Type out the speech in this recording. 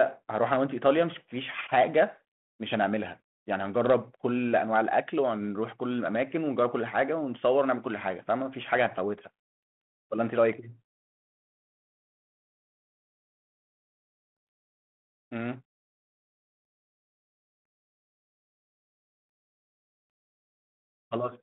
كده هروح انا وانت ايطاليا مش فيش حاجه مش هنعملها يعني هنجرب كل انواع الاكل وهنروح كل الاماكن ونجرب كل حاجه ونصور ونعمل كل حاجه فاهمه مفيش حاجه هنفوتها ولا انت رايك ايه امم خلاص